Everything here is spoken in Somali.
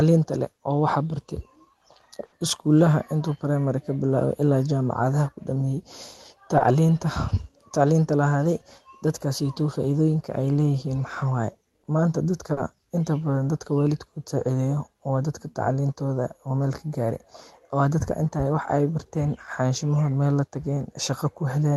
tacliinta leh oo wax barte, iskuulaha primary kabilaabe ilaa jamacadaha kidameeye, tacliinta dadkaas faidoyinka aay leeyihiin maxaa waye, maanta inta badan dadka waalidkooda saacideeyo waa dadka tacliin tooda meel kagaaren, waa dadka inaay wax barteen xashimahooda meel latageen ,shaqa kuheleen,